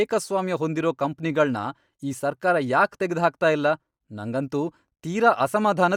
ಏಕಸ್ವಾಮ್ಯ ಹೊಂದಿರೋ ಕಂಪ್ನಿಗಳ್ನ ಈ ಸರ್ಕಾರ ಯಾಕ್ ತೆಗ್ದ್ಹಾಕ್ತಾ ಇಲ್ಲ?! ನಂಗಂತೂ ತೀರಾ ಅಸಮಾಧಾನದ್